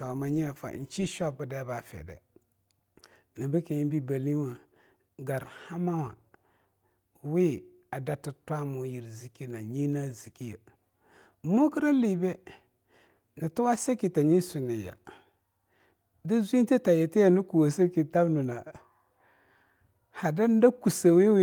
shaomanyen hah faa ing shishwabdei baa fedei. Nyina biki ingbii beelingwai gaar hamawa wei a datir toa ziki naa; nyein na ziki yel mwokirel libei na tuwa seiki ta nyin suneiyah dei zwinta tayei ingti hanna kowoe seiki tamnena hadan daa kusaiwu wei